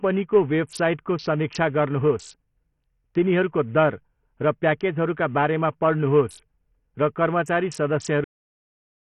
कम्पनीको वेबसाइटको समीक्षा गर्नुहोस्, तिनीहरूको दर र प्याकेजहरूका बारेमा पढ्नुहोस्, र कर्मचारी सदस्यहरूसँग